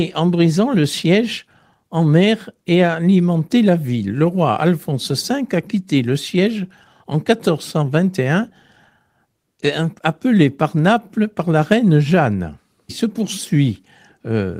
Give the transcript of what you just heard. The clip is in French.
en brisant le siège, en mer et alimenter la ville. Le roi Alphonse V a quitté le siège en 1421, euh, appelé par Naples par la reine Jeanne. Il se poursuit euh,